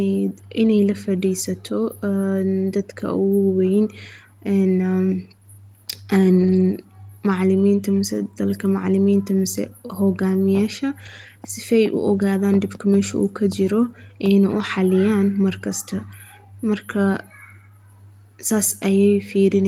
iney la fadhisato dadku ogu waweyn, Macaliminta mise Hogamiyayasha, Si eey u ogadan dhibka meshu u ka jiro, eyna u xaliyaan. Markasta, sas aye firinesa.